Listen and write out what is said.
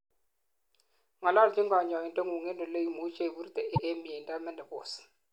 ngololchin kanyoindetngung en ole imuchei iburte en mieindo menopause